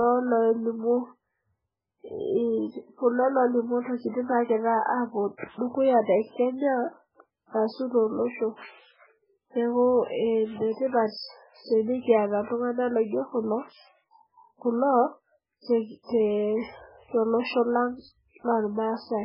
lolimu ikulo lolimu intokitin nagira apuo dukuya te Kenya ashu, to losho. Neaku enetipat tenikiata iltunganak laijo kulo te losho lang lormasae.